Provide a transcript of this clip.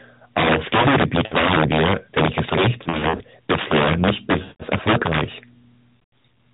Auf diesem Gebiet waren wir, wenn ich es recht sehe, bisher nicht besonders erfolgreich.